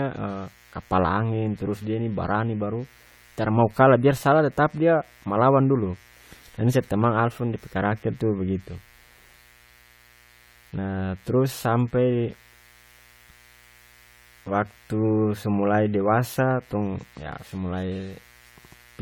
kapala angin trus dia ini barani baru tara mau kalah biar salah tetap dia malawan dulu ini saya pe tamang alfons dia pe karakter tu begitu nah trus sampe waktu so mulai dewasa tong yah so mulai